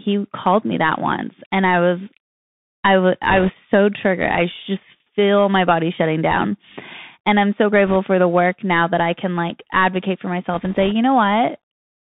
he called me that once. And I was I, w- I was so triggered. I just feel my body shutting down. And I'm so grateful for the work now that I can like advocate for myself and say, you know what?